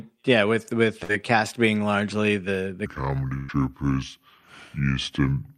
yeah, with with the cast being largely the the comedy troupe who's used to